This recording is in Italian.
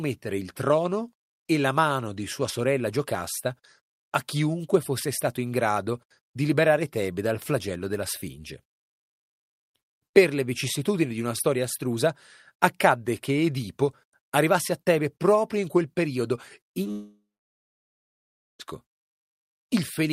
promettere il trono e la mano di sua sorella Giocasta a chiunque fosse stato in grado di liberare Tebe dal flagello della Sfinge. Per le vicissitudini di una storia astrusa, accadde che Edipo arrivasse a Tebe proprio in quel periodo, ignaro sfingesco. Il felino